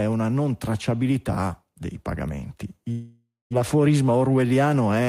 e una non tracciabilità dei pagamenti. Il, l'aforisma orwelliano è